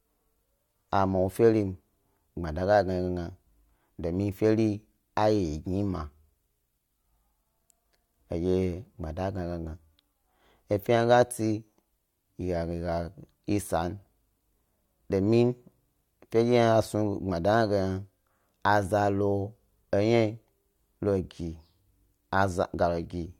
ama woferin, gbmada a gna yi gna domin feri a yi gni ma, he dye gbmada a gna yi gna efe hna ga tsi hega hega dyi sam domi fedye a snu gbmada hna ge yna a zalo gna lo gi, ga lo gi